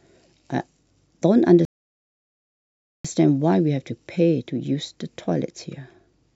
I don't understand why we have to pay to use the toilets here